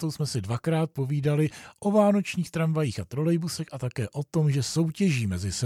jsme si dvakrát povídali o vánočních tramvajích a trolejbusech a také o tom, že soutěží mezi